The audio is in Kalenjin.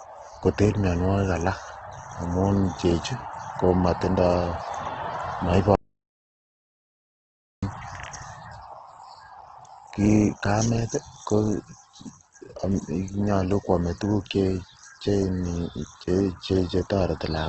mionwokik alak ko chechi komatindoi kamet ko nyolu koamei tukuuk chetoreti